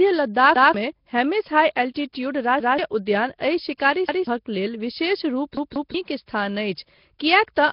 लद्दाखमे Hemis high altitude राष्ट्रीय उद्यान एहि शिकारीसभक लेल विशेष रूपसँ नीक स्थान अछि किएकतँ